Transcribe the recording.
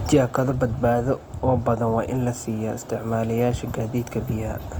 Jaakado badbaado oo badan waa in la siiyaa isticmaalayaasha gaadiidka biyaha.